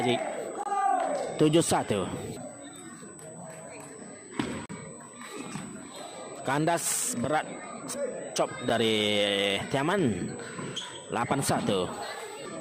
tujuh satu. kandas berat chop dari Tiaman satu.